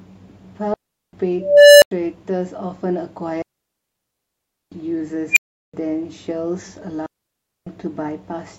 perpetrators often acquire users credentials allowing to bypass